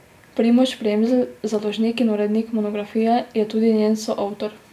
Primož Premzl, založnik in urednik monografije, je tudi njen soavtor.